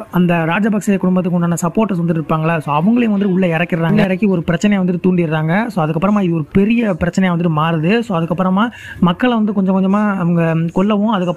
அந்த ராஜபக்சே குடும்பத்துக்கு உண்டான சப்போர்ட்டர்ஸ் வந்துட்டு இருப்பாங்களா ஸோ அவங்களையும் வந்துட்டு உள்ளே இறக்கிறாங்க இறக்கி ஒரு பிரச்சனையை வந்துட்டு தூண்டிடுறாங்க ஸோ அதுக்கப்புறமா இது ஒரு பெரிய பிரச்சனையாக வந்துட்டு மாறுது ஸோ அதுக்கப்புறமா மக்களை வந்து கொஞ்சம் கொஞ்சமாக அவங்க கொல்லவும்